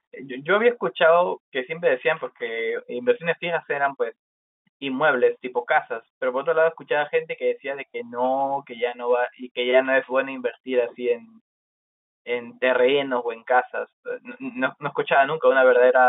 Yo, yo había escuchado que siempre decían, porque inversiones fijas eran pues inmuebles, tipo casas, pero por otro lado escuchaba gente que decía de que no, que ya no va, y que ya no es bueno invertir así en, en terrenos o en casas. Eh, No, no- no escuchaba nunca una verdadera